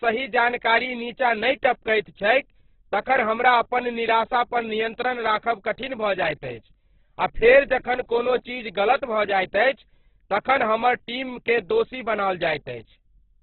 सही जानकारी नीचाँ नहि टपकैत छैक तखन हमरा अपन निराशा पर नियन्त्रण राखब कठिन भऽ जाइत अछि आ फेर जखन कोनोचीज गलत भऽ जाइत अछि तखन हमर टीमकेँ दोषी बनाओल जाइत अछि।